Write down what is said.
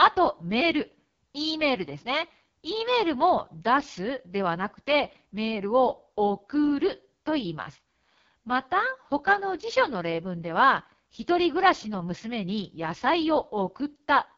あと、メール。E メールですね。E メールも出すではなくて、メールを送ると言います。また、他の辞書の例文では、一人暮らしの娘に野菜を送った